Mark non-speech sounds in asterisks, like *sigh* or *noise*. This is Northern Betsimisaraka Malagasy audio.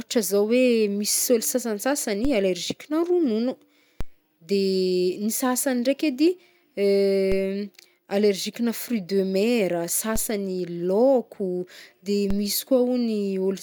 ôhatra zao hoe misy ôlo sasantsasany alerziki-na rognono. De ny sasany ndraiky edy *hesitation* alerziki-na fruit de mer, sasany laoko, de misy kôa o ony olo